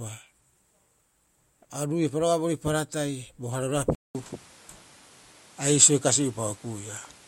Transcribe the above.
a ruiepa roga'a boorii paratatai bo harorapiu a iisioi kasi'upa hukuia,